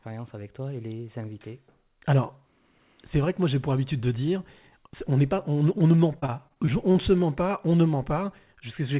expérience avec toi et les invités. Alors, c'est vrai que moi, j'ai pour habitude de dire on, pas, on, ne ment pas. on ne se ment pas, on ne ment pas jusqu'à ce